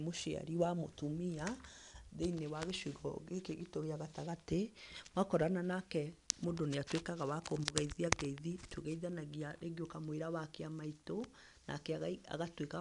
mũciari wa mũtumia, thĩinĩ wa gĩcugo gĩkĩ gitu gĩa gatagatĩ, wa korana nake mũndũ nĩ atwĩkaga wa kũmũgeithia ngeithi tugeithanagia rĩngĩ, ũkamwĩra wakiamaitũ, nake agatwĩka